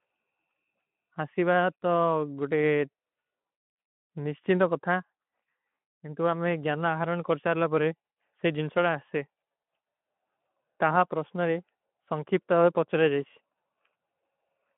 ହାସୀବା ତୋ ଗୁଡେ ନିଷ୍ଚିନତ କଥା। ଇଂତୁ ଆମେ ଜ୍ଯାନନ ଆହରଣ କରଚାରଲା ପରେ, ସେ ଜିନଶଡା ହାସେ। ତହାଂ ପ୍ରସ୍ଣରୀ ସଂଖିପତ ଆଵେ ପଚଲେ ଜୈସୀ।